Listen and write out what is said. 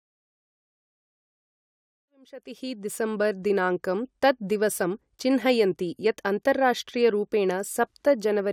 रूढिवादी ईसाईजनाः पञ्चविंशतिः दिसम्बर् दिनाङ्कं तत् दिवसं चिह्नयन्ति यत् अन्तर्राष्ट्रीयरूपेण सप्त जनवरी